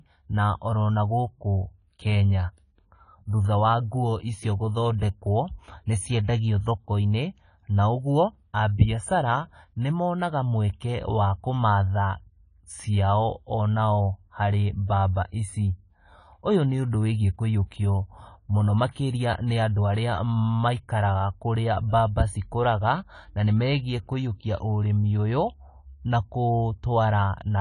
na oro na gũkũ Kenya. Thutha wa nguo icio gũthondekwo nĩciendagio thoko-inĩ, na ũguo a mbiacara nĩ monaga mweke wa kũmatha ciao onao harĩ mbamba ici. Ũyũ nĩ ũndũ wĩgiĩ kũyũkio mũno makĩria nĩ andũ arĩa maikaraga kũrĩa mbamba cikũraga, na nĩmegiĩ kũyũkia ũrĩmi ũyũ na kũũtwara